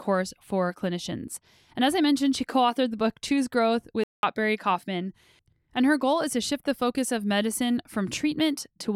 course for clinicians. And as I mentioned, she co authored the book Choose Growth with Scott Barry Kaufman. And her goal is to shift the focus of medicine from treatment to